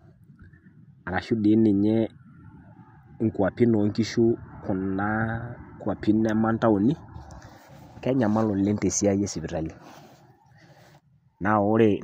arashu di ninye inkwapin onkishu kuna kwapi nama ntaoni, kenyamal oleng tesiai esipitali. Na ore